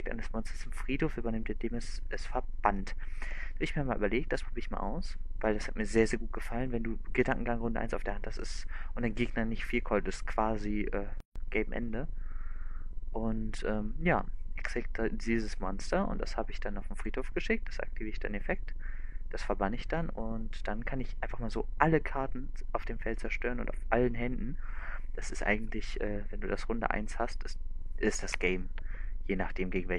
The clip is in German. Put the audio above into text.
eines Monsters im Friedhof übernimmt, indem es es verbannt. Da habe ich mir mal überlegt, das probiere ich mal aus, weil das hat mir sehr, sehr gut gefallen, wenn du Gedankengang Runde 1 auf der Hand hast ist und dein Gegner nicht viel callt, ist quasi äh, Game Ende. Und ähm, ja, kriegt dieses Monster und das habe ich dann auf den Friedhof geschickt. Das aktiviere ich dann Effekt. Das verbann ich dann und dann kann ich einfach mal so alle Karten auf dem Feld zerstören und auf allen Händen. Das ist eigentlich, äh, wenn du das Runde 1 hast, ist, ist das Game. Je nachdem, gegen